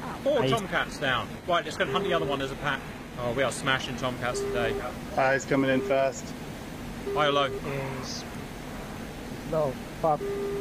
Four I Tomcats down. Right, let's go and hunt the other one as a pack. Oh, we are smashing Tomcats today. Uh, he's coming in fast. High or low? Yes. Low. Pop,